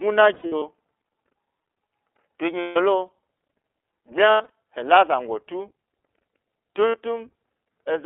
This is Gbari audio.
gnuna gi he, tugni bmya he, la zango tun tun tun, eza